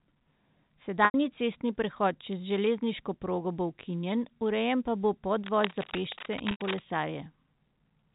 Sedanji cestni prehod čez železniško progo bo ukinjen, urejen pa bo podvoz za pešce in kolesarje.